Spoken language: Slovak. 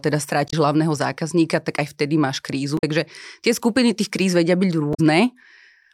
teda strátiš hlavného zákazníka, tak aj vtedy máš krízu. Takže tie skupiny tých kríz vedia byť rôzne